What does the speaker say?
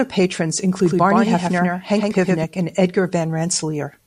patrons include Barney Hefner, Hank Pivnik, and Edgar Van Ranseleer.